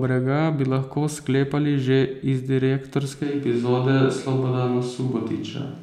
dobrega, bi lahko sklepali že iz direktorske epizode Slobodana Subotića.